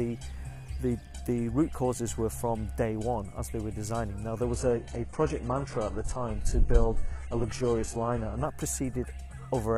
the the, the root causes were from day one as they were designing. Now there was a, a project mantra at the time to build a luxurious liner and that preceded over